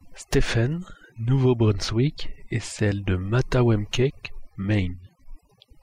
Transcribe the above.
Stephen, Nouveau-Brunswick et celle de Mattawamkeag, Maine.